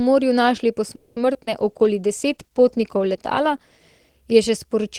morju našli posmrtne okoli desetih potnikov letala, je še sporočilo